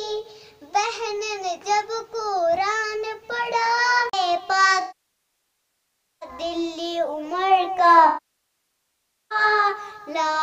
थी बहन ने जब कुरान पढ़ा पाक दिल्ली उमर का ला